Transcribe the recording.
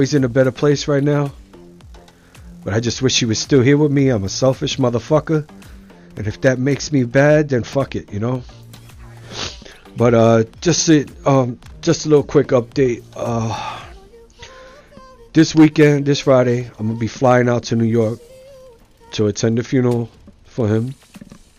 he's in a better place right now, but I just wish he was still here with me. I'm a selfish motherfucker, and if that makes me bad, then fuck it, you know. But uh, just a, um, just a little quick update. Uh, this weekend, this Friday, I'm gonna be flying out to New York to attend the funeral for him